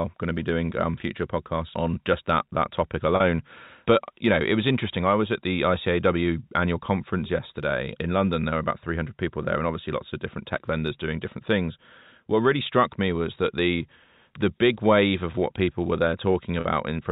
going to be doing um, future podcasts on just that that topic alone. But you know, it was interesting. I was at the ICAEW annual conference yesterday in London. There were about 300 people there, and obviously lots of different tech vendors doing different things. What really struck me was that the the big wave of what people were there talking about, and from